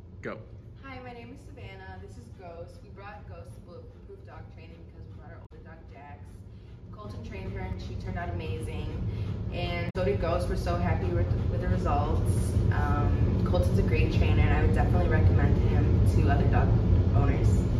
Go. Hi, my name is Savannah. This is Ghost. We brought Ghost to Bulletproof Dog Training because we brought our older dog, Jax. Colton trained her and she turned out amazing. And so did Ghost. We're so happy with the, with the results. Um, Colton's a great trainer and I would definitely recommend him to other dog owners.